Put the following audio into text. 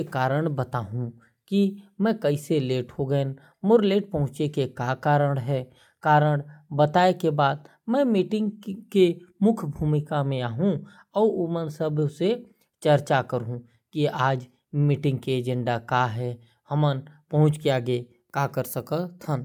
करहूं और सब से चर्चा करहूं और मुख्य एजेंडा ल लेकर बात करहूं।